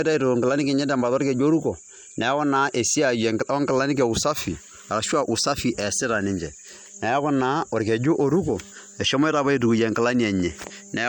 aituk inkilani enye tembata orkeju oruko, neeku naa esiai onkilani e usafi ,ashu usafi eesita ninche. Neeku naa orkeju oruko, eshomoita apuo aitukuyie nkilani enye. Neeku